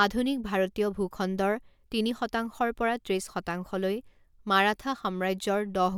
আধুনিক ভাৰতীয় ভূ খণ্ডৰ তিনি শতাংশৰ পৰা ত্ৰিছ শতাংশলৈ মাৰাঠা সাম্ৰাজ্যৰ